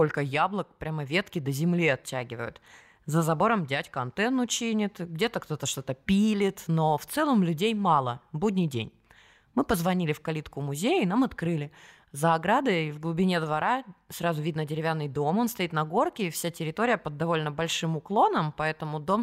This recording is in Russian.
яблок, прямо ветки до земли оттягивают. За забором дядька антенну чинит, где-то кто-то что-то пилит, но в целом людей мало, будний день. Мы позвонили в калитку музея, и нам открыли. За оградой в глубине двора сразу видно деревянный дом, он стоит на горке, и вся территория под довольно большим уклоном, поэтому дом